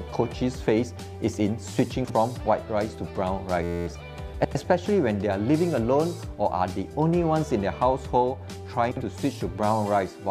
coachees face is in switching from white rice to brown rice. Especially when they are living alone or are the only ones in their household trying to switch to brown rice